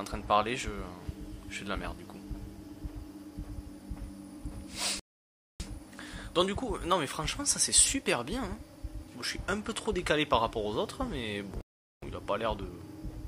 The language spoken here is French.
en train de parler, je... Je suis de la merde, du coup. Donc du coup, non mais franchement, ça c'est super bien. Hein je suis un peu trop décalé par rapport aux autres, mais bon, il a pas l'air de...